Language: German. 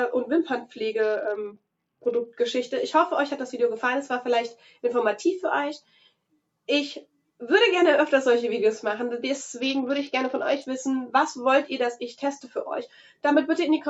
und Wimpernpflege ähm, Produktgeschichte. Ich hoffe, euch hat das Video gefallen. Es war vielleicht informativ für euch. Ich würde gerne öfter solche Videos machen. Deswegen würde ich gerne von euch wissen, was wollt ihr, dass ich teste für euch? Damit bitte in die